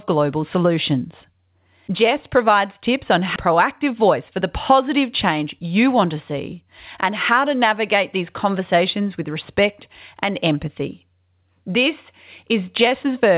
global solutions. Jess provides tips on how proactive voice for the positive change you want to see and how to navigate these conversations with respect and empathy. This is Jess's